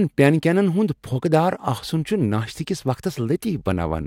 پینکیکن ہنٛد پھۄکہ دار آسُن چھ ناشتہ کس وقتس لطیف بناوان۔